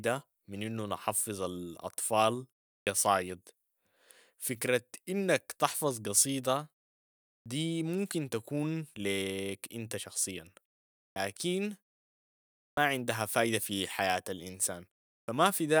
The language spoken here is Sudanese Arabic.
من أنو نحفظ الأطفال قصايد. فكرة أنك تحفظ قصيدة دي ممكن تكون ليك أنت شخصيا، لكن ما عندها فايدة في حياة الإنسان، فما في